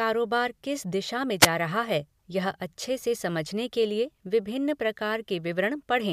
कारोबार किस दिशा में जा रहा है, यह अच्छे से समझने के लिए विभिन्न प्रकार के विवरण पढ़ें।